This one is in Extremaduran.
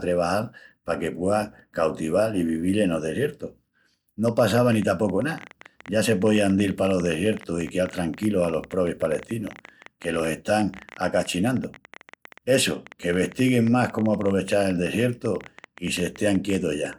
trebajal paque puea cautival i vivil enos desiertus. No passava ni tapocu ná, ya se poían dil palos desiertus i queal tranquilus alos probis palestinus, que los están acachinandu. Essu, que vestiguin más cómu aprovechal el desiertu i s'estean quietus ya.